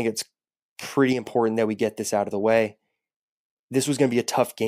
it's pretty important that we get this out of the way. This was going to be a tough game